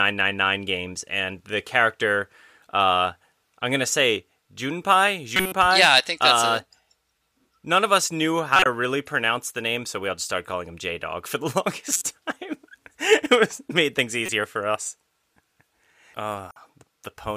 999 games, and the character, uh, I'm gonna say Junpai, Junpai. Yeah, I think that's it. Uh, none of us knew how to really pronounce the name, so we all just started calling him J Dog for the longest time. it was made things easier for us. Uh, the pony